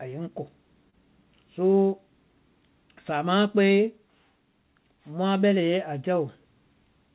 a yɛ ŋ kɔ. So sáamã a kpɛe muã bɛlɛiyɛ a jáo,